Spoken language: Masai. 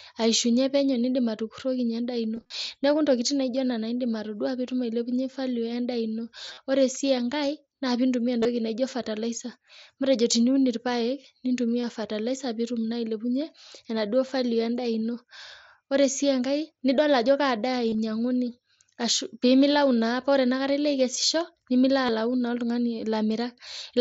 ayishunye penyo edim atukuroki endaa eno neeku entokitin naijio Nena edim atodua pee etum ailepunye value endaa eno ore sii enkae naa pee entumia entoki naijio fertilizer matejo teniun irpaek nintumia fertilizer pee etum ailepunye enaduo value endaa eno ore sii enkae nidol Ajo kadaa einyianguni ashu pee milau ashu ore enakata elo aikesisho nimilau naa elamirak